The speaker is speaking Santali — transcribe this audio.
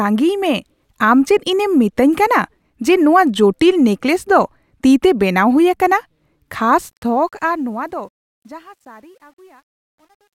ᱛᱟᱺᱜᱤᱭ ᱢᱮ, ᱟᱢ ᱪᱮᱫ ᱤᱧᱮᱢ ᱢᱮᱛᱟᱧ ᱠᱟᱱᱟ ᱡᱮ ᱱᱚᱶᱟ ᱡᱚᱴᱤᱞ ᱱᱮᱠᱞᱮᱥ ᱫᱚ ᱛᱤᱼᱛᱮ ᱵᱮᱱᱟᱣ ᱦᱩᱭ ᱟᱠᱟᱱᱟ ? ᱠᱷᱟᱥ ᱛᱷᱚᱠ ᱟᱨ ᱱᱚᱶᱟ ᱫᱚ ᱡᱟᱦᱟᱸ ᱥᱟᱹᱨᱤᱭ ᱟᱹᱜᱩᱭᱟ ᱚᱱᱟᱫᱚ